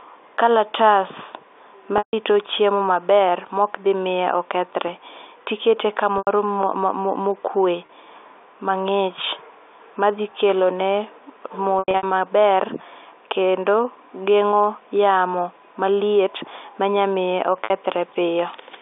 kalatas marito chiemo maber maok dhimiyo okethre tikete kamoro ma okwe mangich madhi kelone muya maber kendo gengo yamo maliet manya miyo okethre piyo